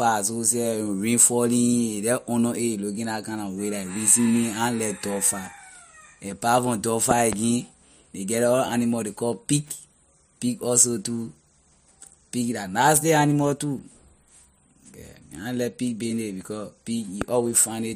as who seh when rain falling a jeh under a looking la kid na way la ley reason I na like dufar apart from dufar again ley get ley other animal ley call pig. pig also too pig la nasty animal too yeah I na like pig business because pig you always find it